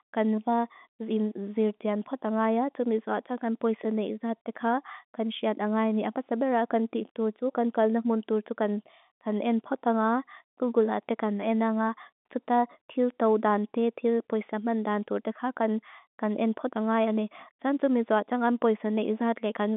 kan va zin zirtian pota nga ya. Tumizua tsa kan poisa neizat deka. Kan siat nga ini. Apasabera kan titur tsu, kan kalna humundur tsu, kan en pota nga. Gugulate kan en nga. Tuta til tau dan te, til poisa mandan tur deka. Kan en pota nga ini. Tumizua tsa kan poisa neizat deka. Kan